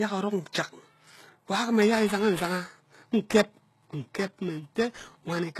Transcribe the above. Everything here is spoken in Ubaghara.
eyak orok njak ngwang agim eyake izangha nzangha nkeb nkeb mme nte wani nghe